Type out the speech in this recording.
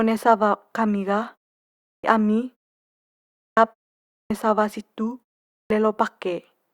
one sawa kami ga ami tea sawa situ lelo pake.